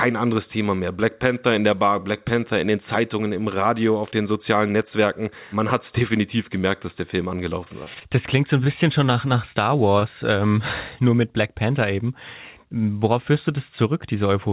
kein anderes Thema mehr. Black Panther in der Bar, Black Panther in den Zeitungen, im Radio, auf den sozialen Netzwerken. Man hat es definitiv gemerkt, dass der Film angelaufen war. Das klingt so ein bisschen schon nach, nach Star Wars, ähm, nur mit Black Panther eben. Worauf führst du das zurück, diese Euphorie?